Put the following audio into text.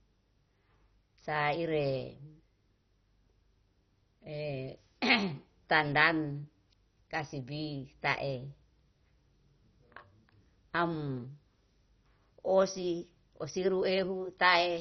saeire e tandan kasibi tae, am ohsi ohsiru ehu tae.